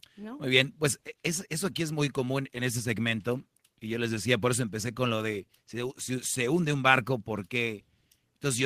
¿No? Muy bien, pues e, eso aquí es muy común en este segmento y yo les decía, por eso empecé con lo de se, se hunde un barco porque... Entonces yo